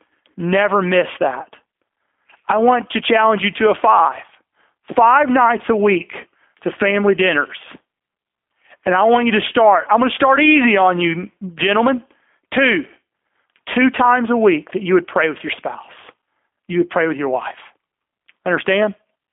Never miss that. I want to challenge you to a five, five nights a week to family dinners. And I want you to start. I'm going to start easy on you, gentlemen. Two two times a week that you would pray with your spouse, you would pray with your wife. Understand?